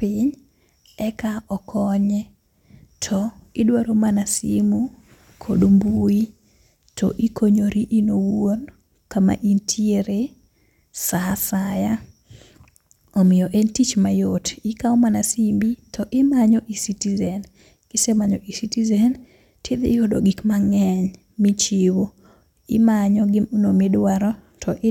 piny eka okonye, to idwaro mana simu kod mbui to ikonyori in owuon kama intiere sa asaya. Omiyo en tich mayot, ikawo mana simbi to imanyo eCitizen, kisemanyo eCitizen tidhiyudo gikmang'eny michiwo. Imanyo gino midwaro to